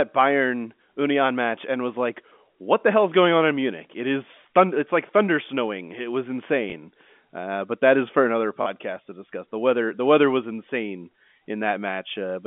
that Bayern Union match and was like, what the hell's going on in Munich? It is thunder. it's like thunder snowing. It was insane. Uh, but that is for another podcast to discuss. The weather the weather was insane in that match, uh, but